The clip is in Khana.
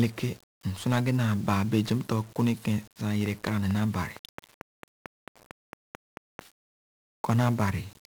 eleké msu na ghe na baa nẽẽ zum tɔh kuniken sah yere kara ne na bari kɔr na bari